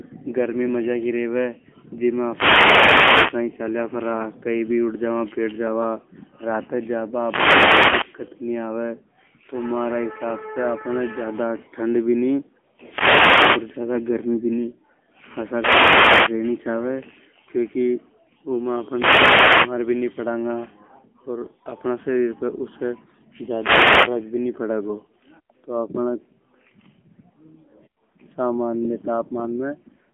गर्मी मजाकी रेवे जीमे आपन आसाई अनंग उनंग चालता रेवा। कई भी उठ जवा बैठ जावा राते जाभा आभा में भी दिक्कत नि आवे। और ज्यादा गर्मी भी नि। आसा का मौमस में रेनी छावे जीमे आपन बीमार भी नि पड़ंगा। ओर अपना शारीर पे ज्यादा फरक भी नि पड़ेगो। सामान्य तापमान में